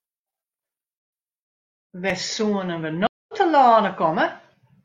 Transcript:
Wêr soenen we no telâne komme?